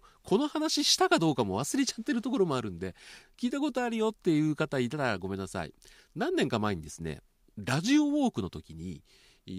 この話したかどうかも忘れちゃってるところもあるんで聞いたことあるよっていう方いたらごめんなさい何年か前にですねラジオウォークの時に